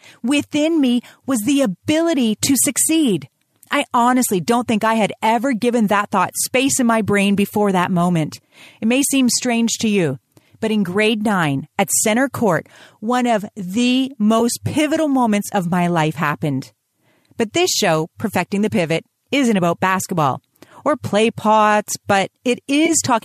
Within me was the ability to succeed. I honestly don't think I had ever given that thought space in my brain before that moment. It may seem strange to you, but in grade nine at center court, one of the most pivotal moments of my life happened. But this show, Perfecting the Pivot, isn't about basketball or play pots, but it is talking